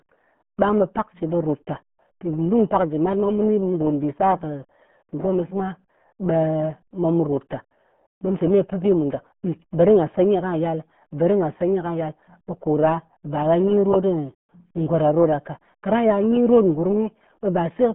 Ɓang ɓe pak ce ɓe rot ka. Mpì munu pak jemat mwa, muni, ɓe mu ròt mbìsar kɨ kɨ gomɨs mwa, ɓe ɓe mù ròt ka. Ɓe mu te me pi bi mùn gak. Bèri nga se nyi kà yalɨ, beri nga se nyɨ ka yalɨ. Ɓe ko ɗa, ba gha nyin rot ɗɨ ngò ɗa ɗo ɗa ka. Kaɗang yà nyin rot ngurm, ɓe ba se kɨ